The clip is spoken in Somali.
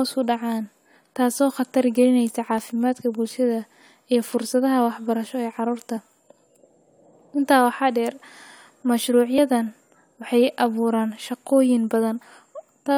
hoos u dhacaan, taasoo khatar gelinaysa caafimaadka bulshada iyo fursadaha waxbarasho ee carruurta. Intaa waxaa dheer, mashruucyadan waxay abuuraan shaqooyin badan